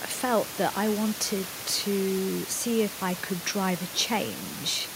felt that I wanted to see if I could drive a change.